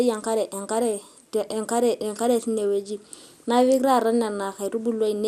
enkare, teine wueji. napik taata nena aitubulu